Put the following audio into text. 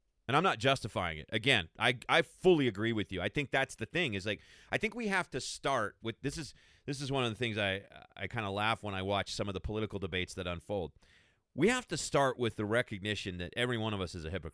And I'm not justifying it. Again, I I fully agree with you. I think that's the thing is like I think we have to start with this is this is one of the things I I kind of laugh when I watch some of the political debates that unfold we have to start with the recognition that every one of us is a hypocrite